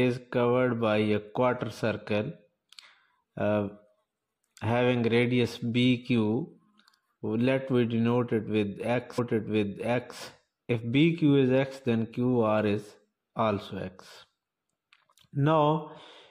is covered by a quarter circle uh, having radius BQ let we denote it with x if BQ is x then QR is also x now